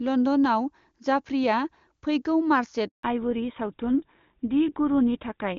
लन्दनआव जाफरीआ फैगौ merchant ivory सावथुन, दि गुरुनि थाखाय